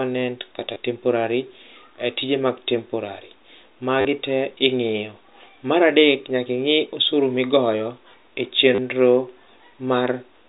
permanent kata temporary, tije mag temporary, magi te ing'iyo. Mar adek, nyaka ing'i osuru migoyo e chenro mar